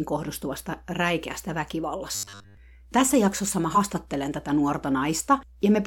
kohdistuvasta räikeästä väkivallasta. Tässä jaksossa mä haastattelen tätä nuorta naista ja me